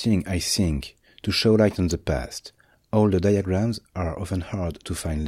I think, to show light on the past. All the diagrams are often hard to find